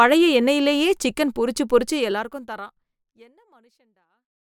பழைய எண்ணெயிலேயே சிக்கன் பொரிச்சு பொரிச்சு எல்லாருக்கும் தரான்! என்ன மனுஷன்டா!